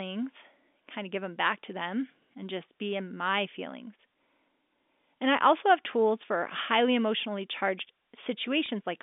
feelings, kind of give them back to them and just be in my feelings. And I also have tools for highly emotionally charged situations like